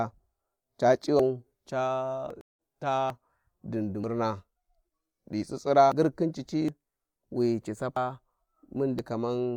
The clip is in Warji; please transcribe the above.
ca c`ighau ca ta din dimbuma ghi tsitsira ngir khin cici wi ci sapa muh dai kaman